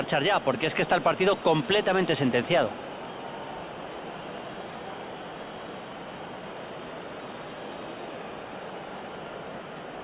marchar ya, porque es que está el partido completamente sentenciado.